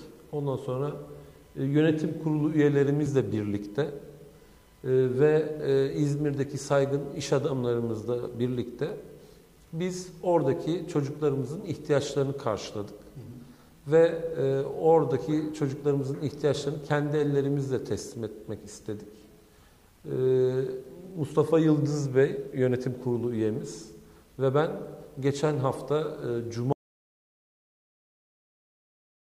Ondan sonra e, yönetim kurulu üyelerimizle birlikte e, ve e, İzmir'deki saygın iş adamlarımızla birlikte biz oradaki çocuklarımızın ihtiyaçlarını karşıladık. Ve oradaki çocuklarımızın ihtiyaçlarını kendi ellerimizle teslim etmek istedik. Mustafa Yıldız Bey yönetim kurulu üyemiz ve ben geçen hafta Cuma Sarıtaş